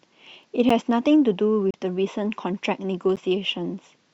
IT has nothing to do with the recent contract negotiations